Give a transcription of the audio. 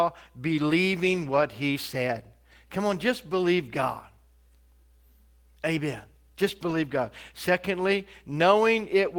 all, believing what He said. Come on, just believe God. Amen. Just believe God. Secondly, knowing it